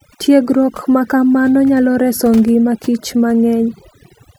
Tiegruok ma kamano nyalo reso ngima kich mang'eny.